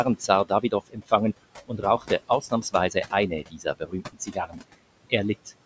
Zigarrenzar Davidov empfangen und rauchte ausnahmsweise eine dieser berühmten Zigarren. Er litt